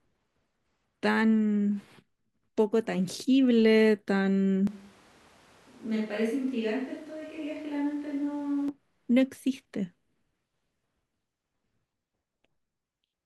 tan poco tangible, tan... Me parece intrigante esto de que digas que la mente no, no existe.